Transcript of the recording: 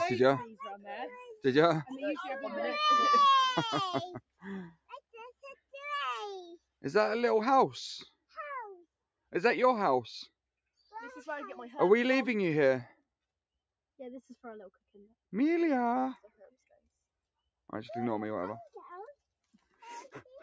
did you? Did you? is that a little house? House. Is that your house? This is where I get my Are we leaving you here? Yeah, this is for a little cooking. Emilia! Alright, just ignore me, whatever.